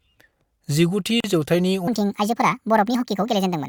19 थि जौथायनि उन्थिं आयजोफोरा बरफनि हकीखौ गेलेजेनदोंमोन।